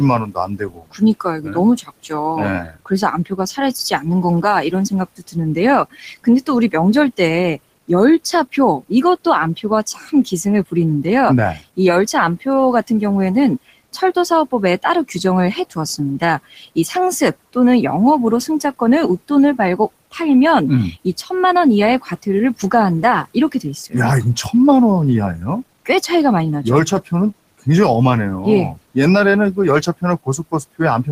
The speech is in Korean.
원도 안 되고. 그니까 이게 네. 너무 작죠. 네. 그래서 안표가 사라지지 않는 건가 이런 생각도 드는데요. 근데 또 우리 명절 때 열차표 이것도 안표가 참 기승을 부리는데요. 네. 이 열차 안표 같은 경우에는 철도사업법에 따로 규정을 해두었습니다. 이 상습 또는 영업으로 승차권을 웃돈을 발고 팔면 음. 이 천만 원 이하의 과태료를 부과한다 이렇게 돼 있어요. 야 이건 천만 원 이하예요? 꽤 차이가 많이 나죠. 열차표는 굉장히 엄하네요. 예. 옛날에는 그 열차표나 고속버스표에 안표 많았어요,